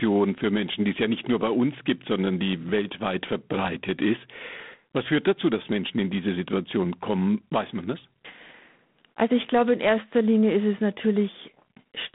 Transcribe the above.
für Menschen, die es ja nicht nur bei uns gibt, sondern die weltweit verbreitet ist. Was führt dazu, dass Menschen in diese Situation kommen? Weiß man das? Also ich glaube, in erster Linie ist es natürlich